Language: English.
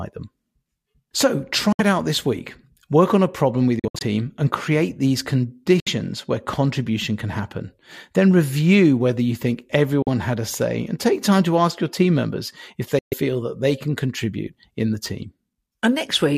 them. So try it out this week. Work on a problem with your team and create these conditions where contribution can happen. Then review whether you think everyone had a say and take time to ask your team members if they feel that they can contribute in the team. And next week,